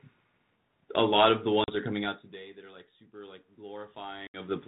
a lot of the ones are coming out today that are like super like glorifying of the